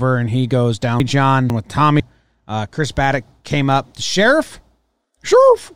over, and he goes down with Tommy John. Uh, Chris Paddack came up, the sheriff, sheriff,